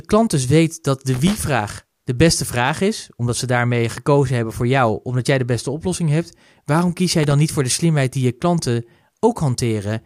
klant dus weet dat de wie-vraag de beste vraag is, omdat ze daarmee gekozen hebben voor jou, omdat jij de beste oplossing hebt, waarom kies jij dan niet voor de slimheid die je klanten ook hanteren